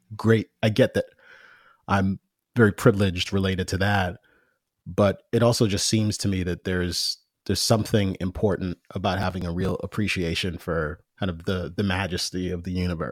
great i get that i'm very privileged related to that but it also just seems to me that there's there's something important about having a real appreciation for kind of the the majesty of the universe